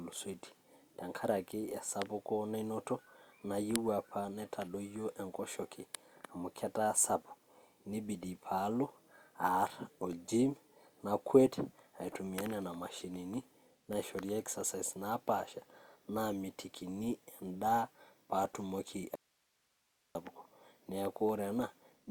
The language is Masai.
otulusoitie ,tenkaraki esapuko nainoto nayieu apa naitadoyio enkosheke amu keraa sapuk neibidi palo aar orjim nakwet aitumia nona mashinini naishori exercise naapasha namitikini endaa paatumoki sapuko, neaku ore enaa